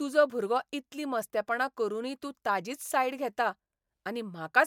तुजो भुरगो इतली मस्तेपणां करुनूय तूं ताजीच सायड घेता, आनी म्हाकाच